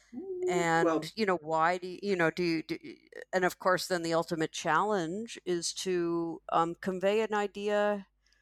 mm, and well, you know why do you, you know do, you, do and of course then the ultimate challenge is to um, convey an idea